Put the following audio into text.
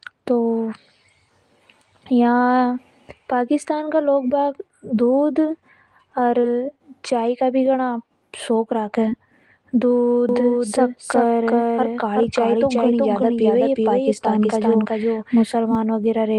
यहां का लोग काली चाय का तो बहुत ज्यादा शौकीन